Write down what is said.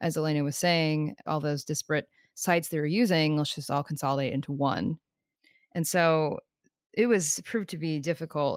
as Elena was saying, all those disparate sites they were using, let's just all consolidate into one. And so it was proved to be difficult.